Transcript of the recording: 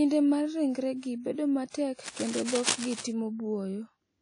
kinde ma ringregi bedo matek kendo dhokgi timo buoyo.